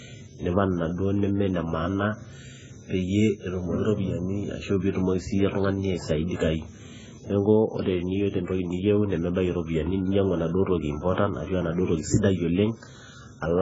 nipal inaduo neme ine maana peyie etumoki iropiyiani ashu piitumoki siiyie oltung'ani aisaidikai neeku ore teniyieu entoki niyieu nemebaiki iropiyiani ninyiang'u enaduo toki important ashu enaduo toki sidai oleng alang